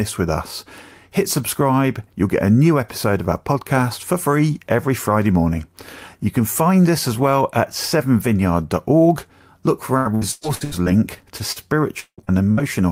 this with us, Hit subscribe, you'll get a new episode of our podcast for free every Friday morning. You can find us as well at sevenvineyard.org. Look for our resources link to spiritual and emotional